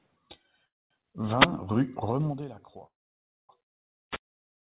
vingt rue Remondet Lacroix